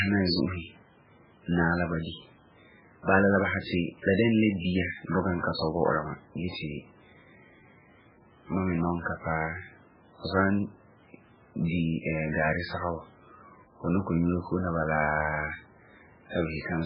naazu'usi naa la ba di. Bala la, la basɛba ti la dɛna la dia duka n ka tɔi bo'ora ma gee ti ma me nɔŋɛ ka paa. Fu san di gaari sagebɔ fu na kɔ'ɔm nyuura ko'om la bala ta bisɛ time